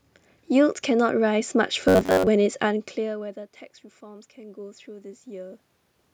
yields cannot rise much further when IT is unclear whether tax reforms can go through this year